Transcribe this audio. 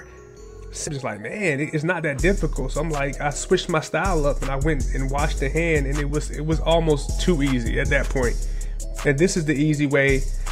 just like, man, it's not that difficult. So I'm like, I switched my style up and I went and watched the hand and it was, it was almost too easy at that point. And this is the easy way